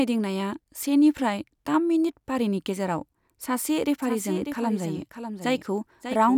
नायदिंनाया सेनिफ्राय थाम मिनित फारिनि गेजेराव सासे रेफारीजों खालामजायो, जायखौ राउन्ड